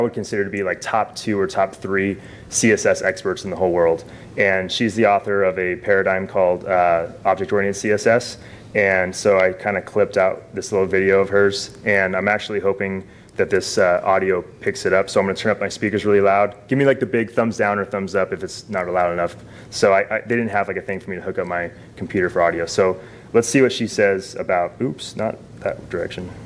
would consider to be like top two or top three CSS experts in the whole world, and she's the author of a paradigm called uh, object-oriented CSS. And so I kind of clipped out this little video of hers, and I'm actually hoping that this uh, audio picks it up. So I'm going to turn up my speakers really loud. Give me like the big thumbs down or thumbs up if it's not loud enough. So I, I, they didn't have like a thing for me to hook up my computer for audio. So let's see what she says about, oops, not that direction.